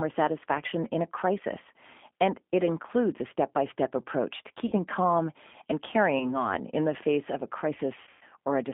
satisfaction in a crisis, and it includes a step by step approach to keeping calm and carrying on in the face of a crisis or a